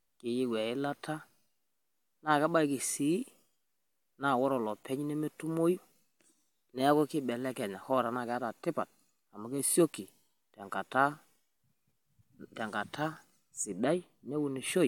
keyieu e ilata naa kebaiki sii naa ore olopeny nemetumoyu. Niaku keibelekenya hoo tenaa keeta tipat amu kesioki tenkata, tenkata sidai neunishoi